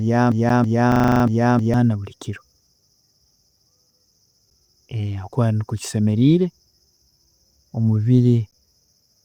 nabyaama munaana buri kiro, habwokuba nikwe kisemereire, omubiri,